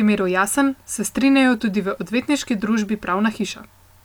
primeru jasen, se strinjajo tudi v odvetniški družbi Pravna hiša.